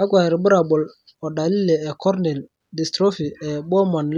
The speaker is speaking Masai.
kakwa irbulabol o dalili e Corneal dystrophy e Bowman